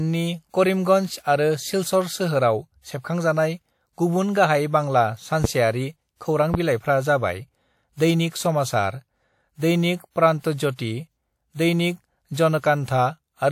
हायेननि करीमगंज आरो सिलचर सोहोराव सेबखांजानाय गुबुन गाहाय बांला सानसेयारि खौरांबिलाइफ्रा जाबाय - दैनिक समाचार, दैनिक प्रांत'ज्य'ति, दैनिक जनकांठा